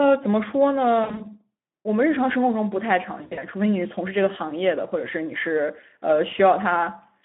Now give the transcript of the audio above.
怎么说呢？我们日常生活中不太常见，除非你是从事这个行业的，或者是你是呃需要它，